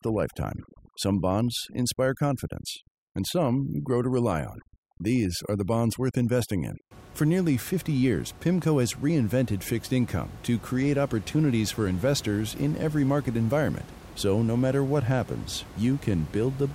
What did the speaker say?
a lifetime, some bonds inspire confidence, and some you grow to rely on. These are the bonds worth investing in. For nearly 50 years, PIMCO has reinvented fixed income to create opportunities for investors in every market environment. So, no matter what happens, you can build the